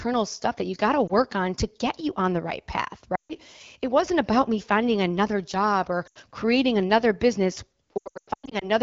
internal stuff that you got to work on to get you on the right path, right? It wasn't about me finding another job or creating another business or finding another